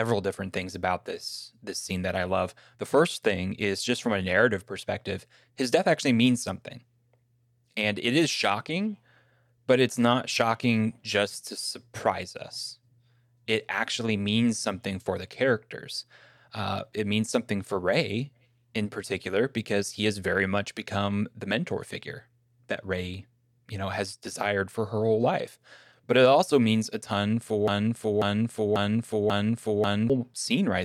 different things about this this scene that I love. The first thing is just from a narrative perspective, his death actually means something, and it is shocking, but it's not shocking just to surprise us. It actually means something for the characters. Uh, it means something for Rey in particular because he has very much become the mentor figure that Rey, you know, has desired for her whole life but it also means a ton for whole scene right